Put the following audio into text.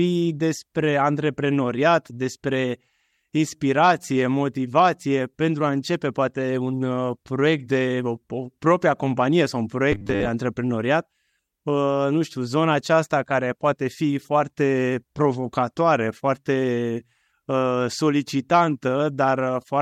despre antreprenoriat, despre inspirație, motivație pentru a începe poate un uh, proiect de o, o propria companie sau un proiect de antreprenoriat. Uh, nu știu, zona aceasta care poate fi foarte provocatoare, foarte uh, Uh, solicitantă, dar uh,